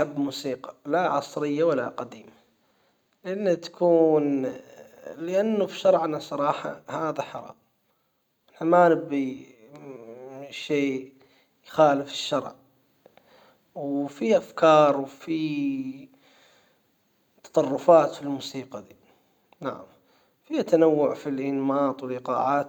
احب موسيقى لا عصرية ولا قديمة. لانه تكون لانه في شرعنا صراحة هذا حرام. احنا ما نبي شيء يخالف الشرع. وفي افكار وفي تطرفات في الموسيقى ذي نعم. في تنوع في الانماط والايقاعات